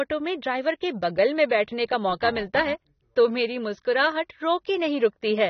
Auto में driver के बगल में बैठने का मौका मिलता है तो मेरी मुस्कुराहट रोके नहीं रुकती है।